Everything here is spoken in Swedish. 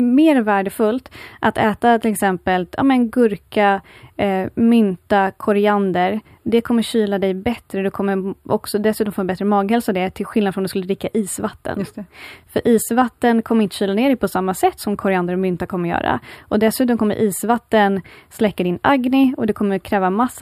mer värdefullt att äta till exempel ja, men gurka, eh, mynta, koriander. Det kommer kyla dig bättre, du kommer också dessutom få en bättre maghälsa det, till skillnad från om du skulle dricka isvatten. För isvatten kommer inte kyla ner dig på samma sätt som koriander och mynta kommer göra. Och dessutom kommer isvatten släcka din agni och det kommer kräva massa